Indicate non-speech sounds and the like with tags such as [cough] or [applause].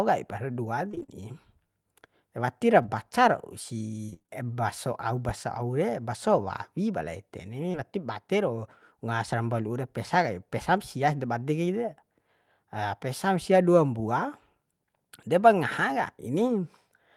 kaipra dua deni wati ra baca rausi [hesitation] baso au baso auke baso wawi pala ede ni wati bade rau unga saramba lu'u de pesa kai pesam sia dabade kai de [hesitation] pesam sia dua mbua [noise] depar ngaha kai ni